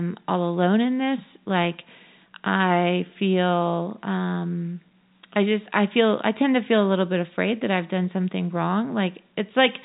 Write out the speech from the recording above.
all alone in this. Like, I feel, um, I just, I feel, I tend to feel a little bit afraid that I've done something wrong. Like, it's like,